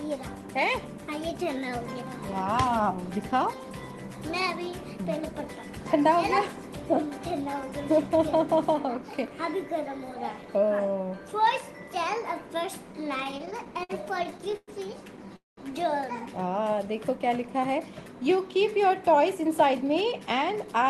हाँ, ठंडा हो गया वाह दिखाओ मैं अभी पहले ठंडा हो गया हम्म, ठंडा हो गया ओके अभी गर्म हो रहा है first tell a first line and first fish हाँ देखो क्या लिखा है you keep your toys inside me and I